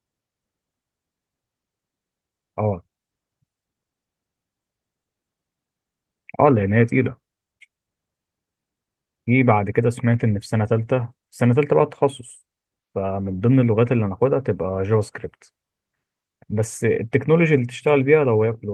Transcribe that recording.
اه اه لأن هي تقيلة في بعد كده سمعت إن في سنة تالتة سنة تالتة بقى تخصص فمن ضمن اللغات اللي هناخدها تبقى جافا سكريبت بس التكنولوجي اللي تشتغل بيها لو لو